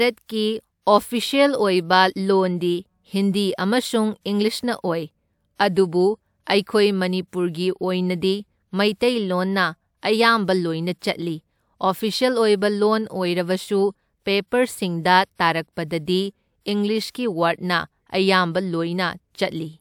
ꯚꯥꯔꯠꯀꯤ ꯑꯣꯐꯤꯁ꯭ꯌꯦꯜ ꯑꯣꯏꯕ ꯂꯣꯟꯗꯤ ꯍꯤꯟꯗꯤ ꯑꯃꯁꯨꯡ ꯏꯪꯂꯤꯁꯅ ꯑꯣꯏ, ꯑꯗꯨꯕꯨ ꯑꯩꯈꯣꯏ ꯃꯅꯤꯄꯨꯔꯒꯤ ꯑꯣꯏꯅꯗꯤ ꯃꯩꯇꯩꯂꯣꯟꯅ ꯑꯌꯥꯝꯕ ꯂꯣꯏꯅ ꯆꯠꯂꯤ, ꯑꯐꯤꯁ꯭ꯌꯦꯜ ꯑꯣꯏꯕ ꯂꯣꯟ ꯑꯣꯢꯔꯕꯁꯨ ꯄꯦꯄꯔꯁꯤꯡꯗ ꯇꯥꯔꯛꯄꯗꯗꯤ ꯏꯪꯂꯤꯁꯀꯤ ꯋꯥꯔꯗꯅ ꯑꯌꯥꯝꯕ ꯂꯣꯏꯅ ꯆꯠꯂꯤ꯫